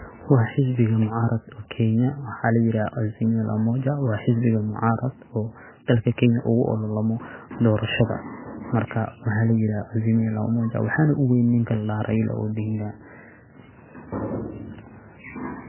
Waa xisbiga mucaarad oo Kenya. waxa li yiraa AZIMIO LA UMOJA Waa xisbiga mucaarad oo dalka Kenya ugu ololamo doorashada markaa waxa li yiraa AZIMIO LA UMOJA . Waxaan u weyn ninko ladaxa Raila Odinga.